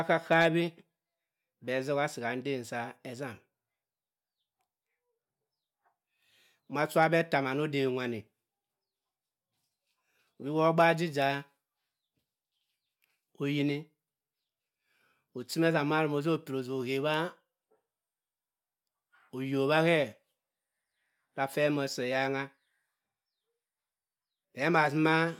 kaab kaabi bhe asoha se ka nden sa essam, ma cha uwa abhe affaa' maan odem wani obi wa ogbajija oyini ochini essam ma oso piryi oso ohewa oyobwa ke da abhe ama asi eyanga bhe ama asima